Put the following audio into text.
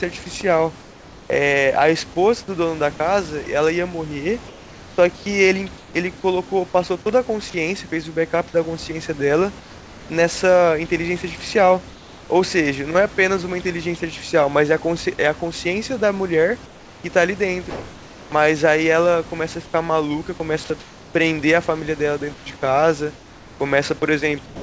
artificial. É, a esposa do dono da casa, ela ia morrer, só que ele, ele colocou, passou toda a consciência, fez o backup da consciência dela nessa inteligência artificial. Ou seja, não é apenas uma inteligência artificial, mas é a consci- é a consciência da mulher que tá ali dentro. Mas aí ela começa a ficar maluca, começa a prender a família dela dentro de casa, começa, por exemplo,